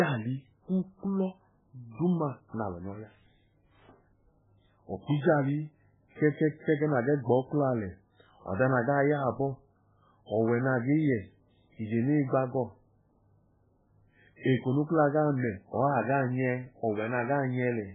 k'uklọ duuma n'alọ nyọ ya. Ọkpijaali kẹ kẹ kẹgẹẹ na gee gbor uklọ a lẹ, ọda na gaa yaa bọ, ọwẹ naa ge yẹ, ijenei gba gọọ, eko n'uklọ a gaa mẹ or agaa nyẹ ọwẹ naa gee nyẹ lẹ,